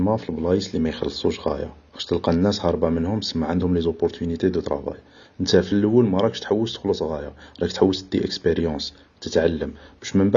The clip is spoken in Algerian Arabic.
في ال بلايص اللي ما يخلصوش غاية تلقى الناس هاربة منهم سما عندهم لي زوبورتينيتي دو ترافاي نتا فاللول ما راكش تحوس تخلص غاية نتا راك تحوس تدي اكسبيريونس تتعلم باش من